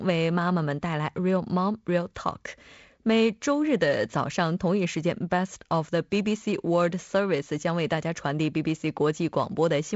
为妈妈们带来 Real Mom Real Talk。每周日的早上同一时间，Best of the BBC World Service 将为大家传递 BBC 国际广播的新